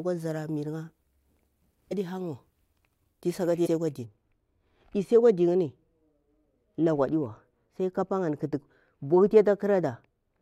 akwa zara mirnga. adi hangu wa ti sakati isi akwa dini yimni, isi akwa di nguni laku adiwa sai kapan anta katu buket ata ƙarada kada